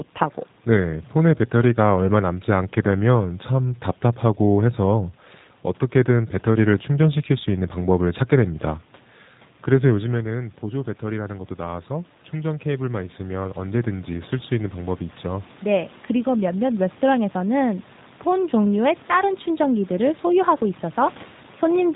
못하고. 네, 폰의 배터리가 얼마 남지 않게 되면 참 답답하고 해서 어떻게든 배터리를 충전시킬 수 있는 방법을 찾게 됩니다. 그래서 요즘에는 보조 배터리라는 것도 나와서 충전 케이블만 있으면 언제든지 쓸 수 있는 방법이 있죠. 네, 그리고 몇몇 레스토랑에서는 폰 종류의 다른 충전기들을 소유하고 있어서 손님들이